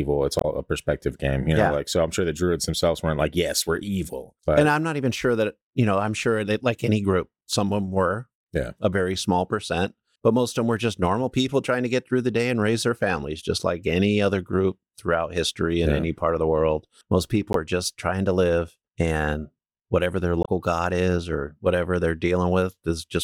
evil. It's all a perspective game, you know. Yeah. Like so, I'm sure the druids themselves weren't like, "Yes, we're evil." But, and I'm not even sure that you know. I'm sure that like any group, some of them were, yeah, a very small percent, but most of them were just normal people trying to get through the day and raise their families, just like any other group throughout history in yeah. any part of the world. Most people are just trying to live, and whatever their local god is or whatever they're dealing with is just